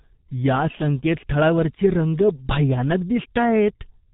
या संकेतस्थळावरचे रंग भयानक दिसतायत.